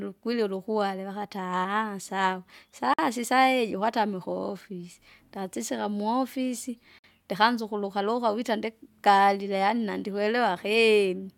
nandikwiri ulukuwale vakata aaha! sawa. Sasa isala iji ukwatamike kuofisi ndasise kamuofisi, ndikanza ukulukaluka wita ndi- kalile yaani nandikwelewa akeni.